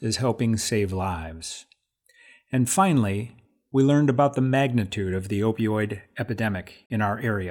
is helping save lives. And finally, we learned about the magnitude of the opioid epidemic in our area